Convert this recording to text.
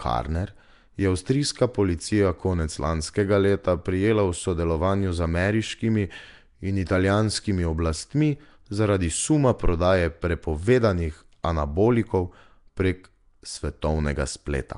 Karner je avstrijska policija konec lanskega leta prijela v sodelovanju z ameriškimi in italijanskimi oblastmi zaradi suma prodaje prepovedanih anabolikov prek svetovnega spleta.